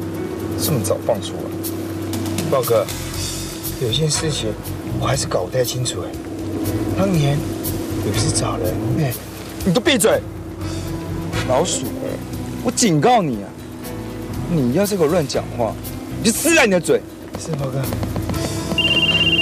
这么早放出来？豹哥，有件事情我还是搞不太清楚哎。当年你不是找人掠？你都闭嘴！老鼠，我警告你啊！你要是给我乱讲话，你就撕烂你的嘴！是宝哥。